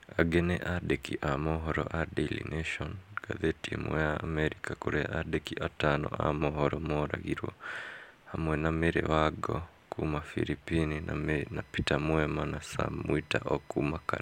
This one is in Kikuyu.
Angĩ nĩ andĩki a mohoro a Daily nation, ngathĩti ĩmwe ya Amerika kũrĩa andĩki atano a mohoro mooragirwo, hamwe na Mary Wango kuuma firipini na peter mwema na Sam mwita o kuuma